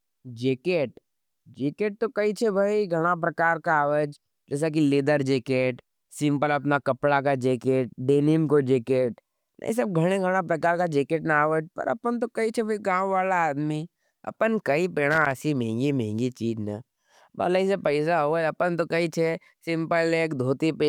Jacket? Jacket तो कही छे भाई गणा प्रकार का आवज्ज। प्रसा की लेधर जेकेट, सिम्पल अपना कपड़ा का जेकेट, डेनीम को जेकेट, नहीं सब गणे गणा प्रकार का जेकेट ना आवज्ज। पर अपन तो कही छे भी गाँवाला आदमी, अपन कही पेना आसी महिंगी महिंगी चीज ना। बलाई से पैसा होगा, अपन तो कही छे सिम्पल एक धोती